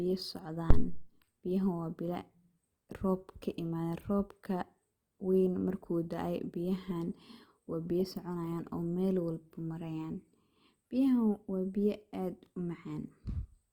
biya socdaan, biyahaan waa biyaa roob kaa imadeen robkaa weyn marku daay biyahaan waa biya soconayaan oo mel walboo marayaan. biyahaan waa biiya aad uu macaan